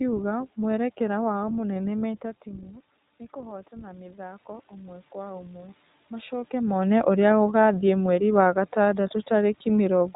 akĩuga mwerekera wao mũnene meta timũ nĩkũhotana mĩthako ũmwekwaũmwe . Macoke mone ũrĩa gũgathie mweri wa gatandatũ tarĩki mĩrongo